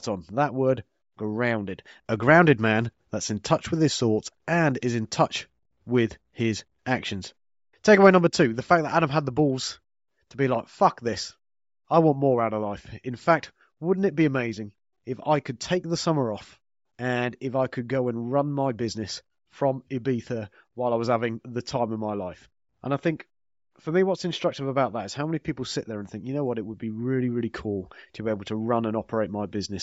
on. That word, grounded. A grounded man that's in touch with his thoughts and is in touch with his actions. Takeaway number two the fact that Adam had the balls to be like, fuck this. I want more out of life. In fact, wouldn't it be amazing if I could take the summer off and if I could go and run my business from Ibiza while I was having the time of my life? And I think for me, what's instructive about that is how many people sit there and think, you know what, it would be really, really cool to be able to run and operate my business